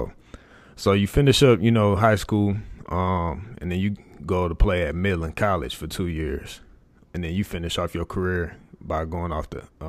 so you finish up, you know, high school, um, and then you go to play at Midland College for two years, and then you finish off your career by going off to